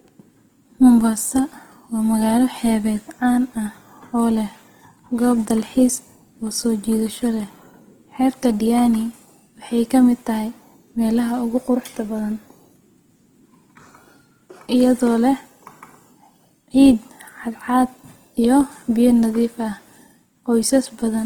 Mombasa waa magaalo xeebeed caan ah oo leh goobo dalxiis oo soo jiidasho leh. Xeebta Diani waxay ka mid tahay meelaha ugu quruxda badan, iyadoo leh ciid cadcad iyo biyo nadiif ah. Qoysas badan